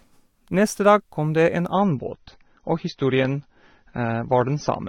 Neste dag kom det en annen båt, og historien var den samme.